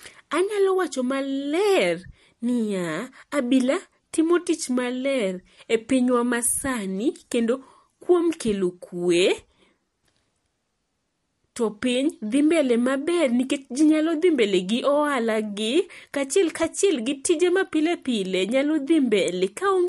Anyalo wacho maler, niya abila timo tich maler e pinywa masani kendo kuom kelo kwe, to piny dhi mbele maber nikech ji nyalo dhi mbele gi ohalagi kaachiel kachiel gi tije mapile pile nyalo dhi mbele kaonge